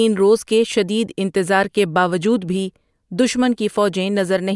تین روز کے شدید انتظار کے باوجود بھی دشمن کی فوجیں نظر